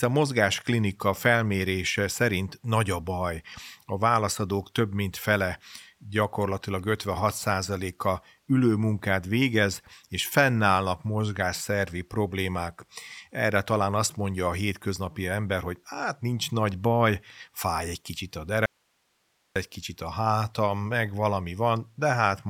a mozgásklinika felmérése szerint nagy a baj. A válaszadók több mint fele, gyakorlatilag 56%-a ülő munkát végez, és fennállnak mozgásszervi problémák. Erre talán azt mondja a hétköznapi ember, hogy hát nincs nagy baj, fáj egy kicsit a derekam, egy kicsit a hátam, meg valami van, de hát